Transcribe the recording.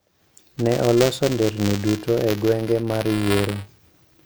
Ne oloso nderni duto e gweng'e mar yiero.